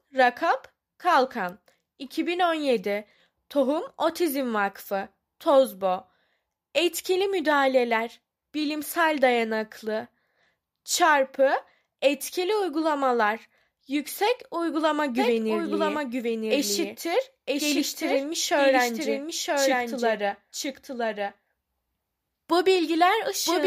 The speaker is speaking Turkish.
Rakap, Kalkan 2017 Tohum Otizm Vakfı Tozbo Etkili müdahaleler Bilimsel dayanaklı Çarpı Etkili uygulamalar Yüksek uygulama güvenirliği Eşittir Geliştirilmiş öğrenci Çıktıları bu bilgiler ışığında